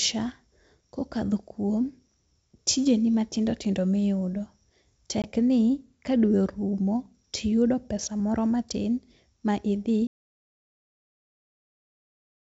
SHA kokadho kuom tijeni matindo tindo miyudo. Tek ni ka dwe orumo tiyudo pesa moro matin ma idhi